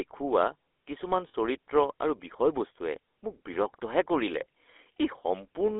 দেখুওৱা কিছুমান চৰিত্ৰ আৰু বিষয়বস্তুৱে মোক বিৰক্তহে কৰিলে। ই সম্পূৰ্ণৰূপে